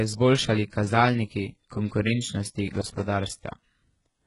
izboljšali kazalniki konkurenčnosti gospodarstva.